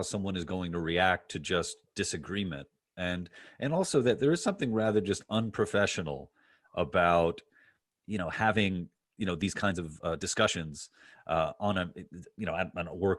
someone is going to react to just disagreement and and also that there is something rather just unprofessional about you know having you know these kinds of uh, discussions uh, on a you know at, on a